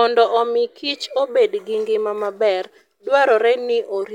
Mondo omi kich obed gi ngima maber, dwarore ni